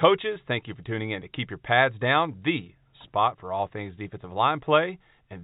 coaches? Thank you for tuning in to Keep Your Pads Down, the spot for all things defensive line play. And